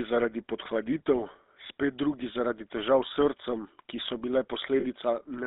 zaradi podhladitev, spet drugi zaradi težav s srcem, ki so bile posledica